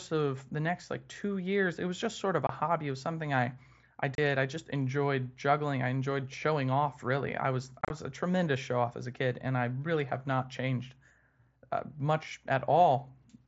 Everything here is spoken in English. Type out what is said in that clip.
of the next like two years, it was just sort of a hobby. It was something I, I did. I just enjoyed juggling. I enjoyed showing off. Really, I was I was a tremendous show off as a kid, and I really have not changed uh, much at all.